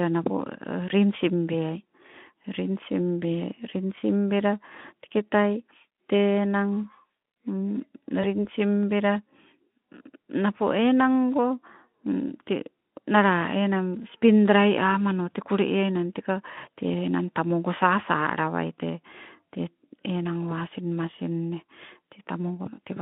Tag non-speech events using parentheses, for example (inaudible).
napo rinsing beai, rinsing beai. Rinsing bela teketai te enang (hesitation) rinsing bela (hesitation) te enango ta nalaa spin drai amano te kole eannai take tee enang tamogo sasa alawai tete, enang wasin masinne tee taniogo tewa